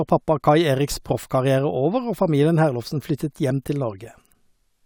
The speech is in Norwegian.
var pappa Kai Eriks proffkarriere over, og familien Herlovsen flyttet hjem til Norge.